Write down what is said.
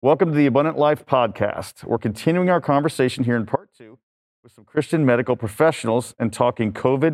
Welcome to the Abundant Life Podcast. We're continuing our conversation here in part Christian medical professionals and talking COVID